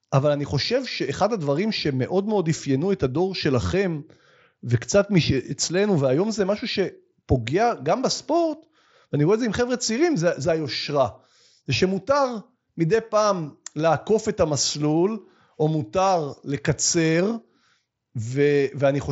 אבל אני חושב שאחד הדברים שמאוד מאוד אפיינו את הדור שלכם וקצת מש... אצלנו והיום זה משהו שפוגע גם בספורט ואני רואה את זה עם חבר'ה צעירים זה, זה היושרה זה שמותר מדי פעם לעקוף את המסלול או מותר לקצר ו... ואני